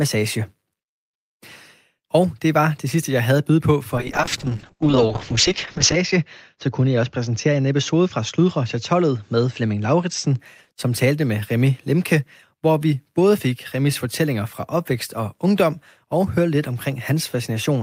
Og det var det sidste, jeg havde byde på for i aften. Udover musik, massage, så kunne jeg også præsentere en episode fra Sludre Chateauet med Flemming Lauritsen, som talte med Remi Lemke, hvor vi både fik Remis fortællinger fra opvækst og ungdom, og hørte lidt omkring hans fascination